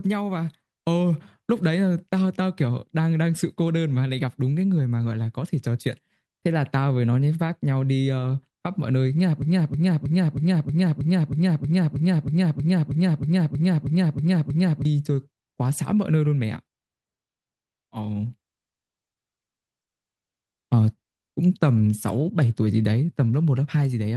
nhau và ô lúc đấy là tao tao kiểu đang đang sự cô đơn mà lại gặp đúng cái người mà gọi là có thể trò chuyện thế là tao với nó nhét vác nhau đi ờ, khắp mọi nơi nghĩa là bản đi chơi quá xá mọi nơi luôn mẹ ạ ờ, ờ, cũng tầm 6 7 tuổi gì đấy tầm lớp một lớp 2 gì đấy